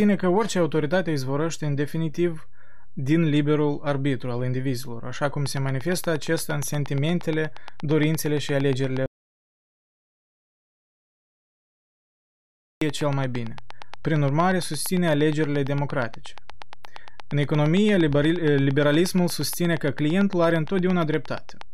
că orice autoritate izvorăște în definitiv din liberul arbitru al indivizilor, așa cum se manifestă acesta în sentimentele, dorințele și alegerile cel mai bine. Prin urmare, susține alegerile democratice. În economie, liberalismul susține că clientul are întotdeauna dreptate.